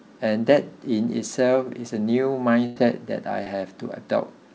and that in itself is a new mindset that I have to adopt